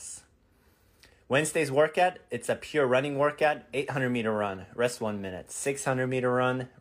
balls. Wednesday's workout, it's a pure running workout 800 meter run, rest one minute, 600 meter run,